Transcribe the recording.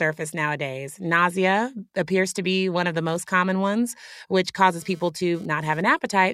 surface nowadays. Nausea appears to be one of the most common ones, which causes people to not have an appetite,